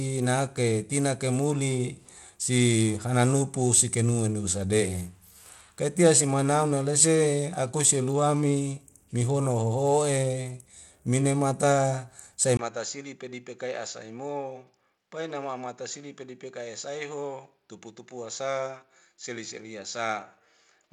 nake tina kaimuli si hananupu sikenunu sade kaitie si manaun na lese akuse selua mi mehono hoho'e meme mata saimata silip pedip pekai asa emo'o paina mamata sidi pedipedi pekaes eshay'o tupu tupua sa selia selia sa